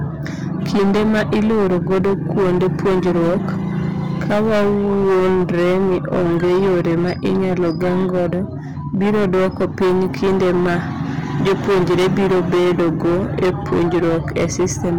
Kinde ma iloro godo kuonde puonjruok, kawawuondreni onge yore ma inyalo geng' godo, biro dwoko piny kinde ma jopuonjre biro bedo go e punjoruok e system